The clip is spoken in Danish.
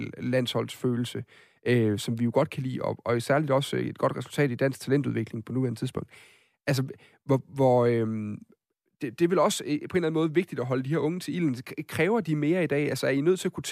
landsholdsfølelse, øh, som vi jo godt kan lide, og, og særligt også et godt resultat i dansk talentudvikling på nuværende tidspunkt. Altså, hvor, hvor, øh, det, det er vel også øh, på en eller anden måde vigtigt at holde de her unge til ilden. Kræver de mere i dag? Altså, er I nødt til at kunne